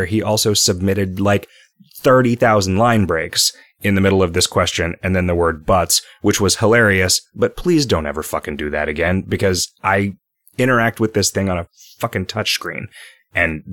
he also submitted like 30,000 line breaks in the middle of this question and then the word butts, which was hilarious, but please don't ever fucking do that again because I interact with this thing on a fucking touchscreen and